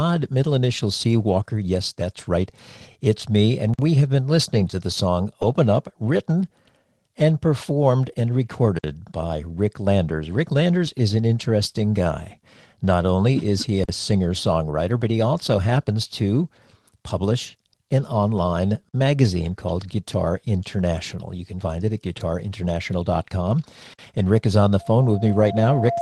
Todd, middle initial C. Walker. Yes, that's right. It's me, and we have been listening to the song Open Up, written and performed and recorded by Rick Landers. Rick Landers is an interesting guy. Not only is he a singer songwriter, but he also happens to publish an online magazine called Guitar International. You can find it at guitarinternational.com. And Rick is on the phone with me right now. Rick, thank you for